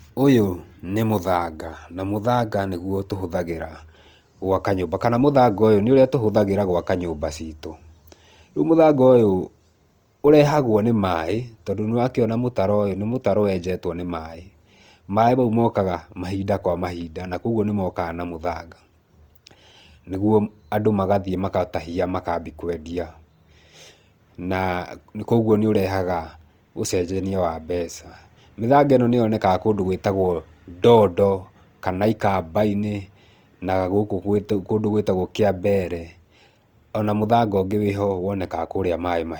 Ũyũ nĩ mũthanga, na mũthanga nĩguo tũhũthagĩra gwaka nyũmba kana mũthanga ũyũ nĩguo tũhũthagĩra gwaka nyũmba ciitũ. Rĩu mũthanga ũyũ ũrehagwo nĩ maaĩ, tondũ nĩ ũrakĩona mũtaro ũyũ nĩ mũtaro wenjetwo nĩ maaĩ. Maaĩ mau mokaga mahinda kwa mahinda na kwoguo nĩ mokaga na mũthanga, nĩguo andũ magathiĩ makatahia makaambi kwendia. Na, kwoguo nĩ ũrehaga ũcenjania wa mbeca. Mĩthanga ĩno nĩ yonekaga kũndũ gwĩtagwo ndoondo kana ikamba-inĩ, na gũkũ kũndũ gwĩtagwo kĩambeere, ona mũthanga ũngĩ wĩ ho wonekaga kũrĩa Maaĩ